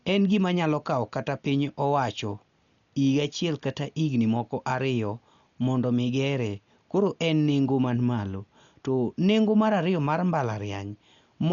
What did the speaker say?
En gima nyalo kawo kata piny owacho higa achiel kata higni moko ariyo mondo mi gee. Koro en nengo man malo to nengo mar ariyo mar mbalariany,